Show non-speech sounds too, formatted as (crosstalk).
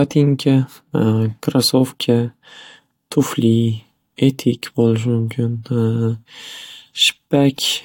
Botinka, (hesitation) krasovka, tufli, etik bo'lishi mumkin (hesitation) shippak,